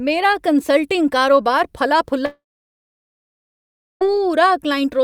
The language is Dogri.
मेरा कंसल्टिंग कारोबार फला फुल्ला पूरा क्लाइंट